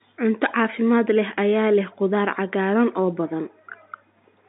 Cunto caafimaad leh ayaa leh khudaar cagaaran oo badan.